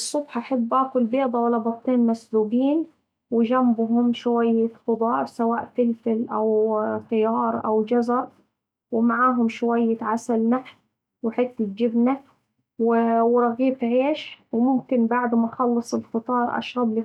الصبح أحب آكل بيضة ولا بيضتين مسلوقين وجمبهم شوية خضار سواء فلفل أو خيار أو جزر ومعاهم شوية عسل نحل وحتة جبنة و ورغيف عيش، وممكن بعد ما أخلص الفطار أشربلي